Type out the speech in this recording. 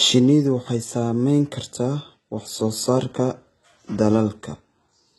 Shinnidu waxay saameyn kartaa wax soo saarka dalagga.